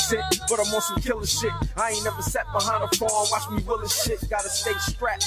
but I'm on some killer shit. I ain't never sat behind a phone, watch me willing shit. Gotta stay strapped,